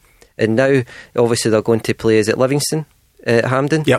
and now obviously they're going to play is at Livingston uh, at Hampden. Yep.